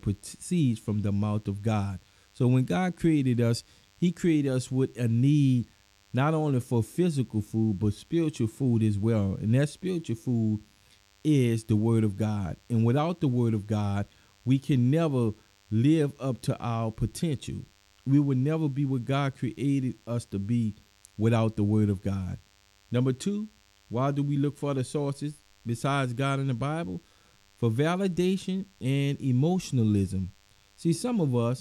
proceeds from the mouth of God. So when God created us, He created us with a need not only for physical food, but spiritual food as well. And that spiritual food is the Word of God. And without the Word of God, we can never live up to our potential. We will never be what God created us to be without the Word of God. Number two, why do we look for other sources besides God in the Bible? for validation and emotionalism. See, some of us,